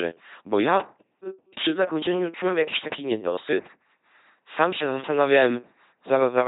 bo ja przy zakończeniu czułem jakiś taki niedosyt. Sam się zastanawiałem, zaraz,